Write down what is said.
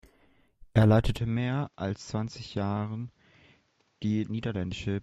Er leitete mehr als zwanzig Jahren die Niederländische